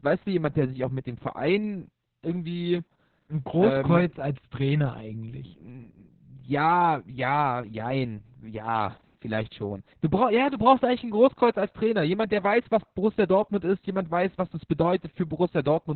Weißt du, jemand, der sich auch mit dem Verein irgendwie. Ein Großkreuz ähm, als Trainer eigentlich. Ja, ja, jein, ja vielleicht schon. Du brauch, ja, du brauchst eigentlich ein Großkreuz als Trainer. Jemand, der weiß, was Borussia Dortmund ist, jemand weiß, was es bedeutet, für Borussia Dortmund